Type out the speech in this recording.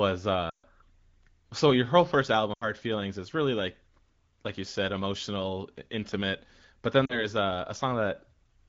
was uh so your whole first album hard feelings is really like like you said emotional intimate but then there's a, a song that